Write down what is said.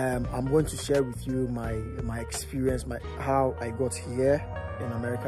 Um, I'm going to share with you my my experience, my how I got here in America,